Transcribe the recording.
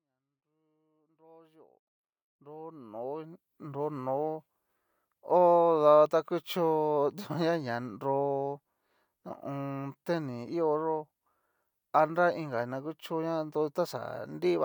ña nro yú'o nro no'o, ho davo ta kuchó tanguan ña nro ho o on. tenis iho yó, a nra inka na kuchó ná do ta xa nriva